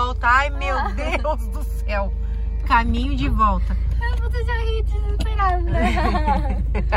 volta. Ai, meu ah. Deus do céu. Caminho de volta. Eu vou desesperar.